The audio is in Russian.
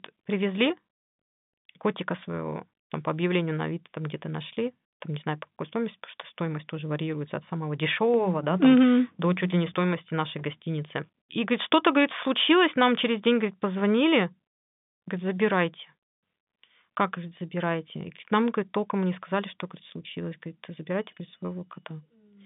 привезли, котика своего, там, по объявлению на вид там где-то нашли, там, не знаю, по какой стоимости, потому что стоимость тоже варьируется от самого дешевого, да, там, mm-hmm. до чуть ли не стоимости нашей гостиницы. И, говорит, что-то, говорит, случилось, нам через день, говорит, позвонили, говорит, забирайте. Как, говорит, забирайте? И, говорит, нам, говорит, толком не сказали, что, говорит, случилось. Говорит, забирайте, говорит, своего кота.